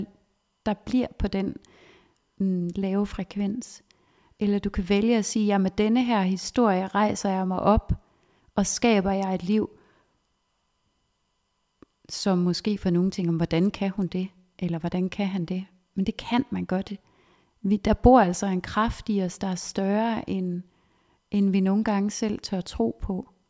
der bliver på den mm, lave frekvens. Eller du kan vælge at sige, at med denne her historie rejser jeg mig op, og skaber jeg et liv, som måske for nogle ting om, hvordan kan hun det? Eller hvordan kan han det? Men det kan man godt. Vi, der bor altså en kraft i os, der er større end, end vi nogle gange selv tør tro på.